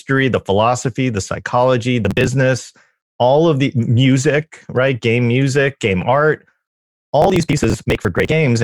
history, the philosophy, the psychology, the business, all of the music, right? Game music, game art, all these pieces make for great games.